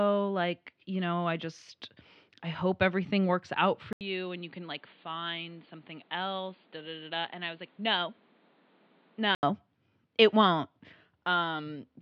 so like you know, I just. I hope everything works out for you and you can like find something else. Da da da da. And I was like, no, no, it won't. Um,